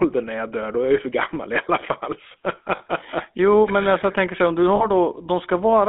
åldern när jag dör, då är jag ju för gammal i alla fall. jo, men alltså, jag tänker så här, om du har då, de ska vara